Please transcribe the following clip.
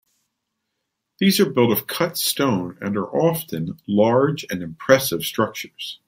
These are built of cut stone and are often large and impressive structures.